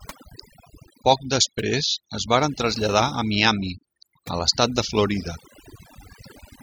Poc després es varen traslladar a Miami, a l'estat de Florida.